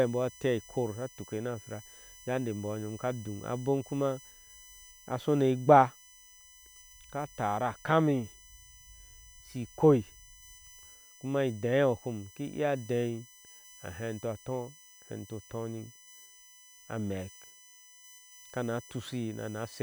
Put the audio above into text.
e imbɔɔ asha teeh ikor toh asha tuke na ahira toh yande embɔɔ yam ka duŋ abom kuma a shoni egbah aka tara a kami shi ikoi kuma ideenyo kom ishi iya deenyo a heento atɔɔ a heento utɔɔnyin, ameek kana tushi bnána